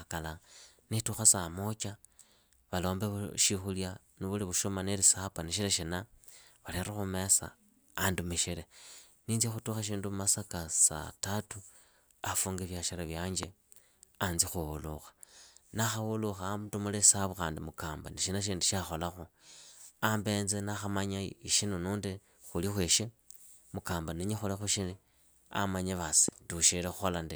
kalaha niitukha saa mocha. valombe shikhulia, vuli vushuma niili sapa nishili shina. valere khumesa aa ndumikhile. Ninzia khutukha mushindu masa ka saa tatu. aa funge viashara vyanje aa nzi khuhulukha. Ndakhahulukha aa ndumbure isapu khandi mukamba shina shindi shyakholakhu ambenze ndakhamanya ishi ni nundi mukamba ndenyi kholekhuishi, amanye vas ndukhire khuishi.